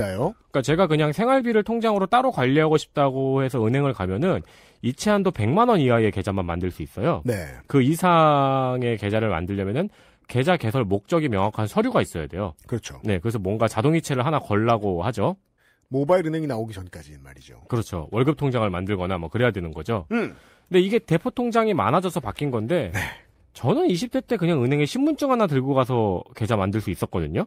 맞아요. 그러니까 제가 그냥 생활비를 통장으로 따로 관리하고 싶다고 해서 은행을 가면은 이체한도 100만 원 이하의 계좌만 만들 수 있어요. 네. 그 이상의 계좌를 만들려면은 계좌 개설 목적이 명확한 서류가 있어야 돼요. 그렇죠. 네, 그래서 뭔가 자동이체를 하나 걸라고 하죠. 모바일 은행이 나오기 전까지 말이죠. 그렇죠. 월급 통장을 만들거나 뭐 그래야 되는 거죠. 음. 근데 이게 대포 통장이 많아져서 바뀐 건데 네. 저는 20대 때 그냥 은행에 신분증 하나 들고 가서 계좌 만들 수 있었거든요.